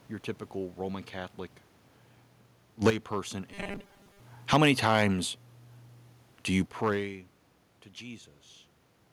your typical Roman Catholic layperson, and how many times do you pray to Jesus?